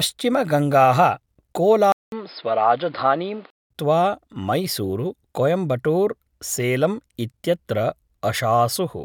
पश्चिमगङ्गाः कोलारं स्वराजधानीं कृत्वा मैसूरु, कोयम्बटूर, सेलम् इत्यत्र अशासुः।